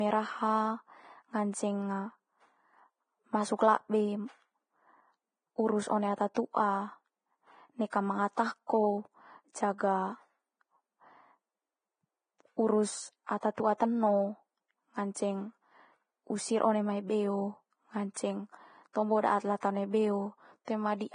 raha nganceng masuk labe urus one ata tu'a, neka manga tako, jaga urus ata tu'a teno nganceng usir one mai beo, nganceng tombo daat lata one beo toe ma